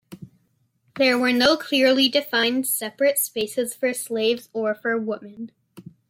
There were no clearly defined separate spaces for slaves or for women.